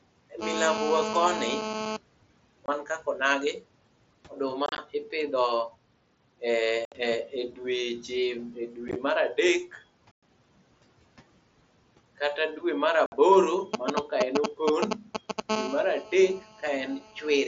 milambo wa koni wan kaka onagi oduma ipidho ee dweche e dwe mar adek, kata dwe mar aboro mano ka en opon, dwe mar adek ka en chwiri.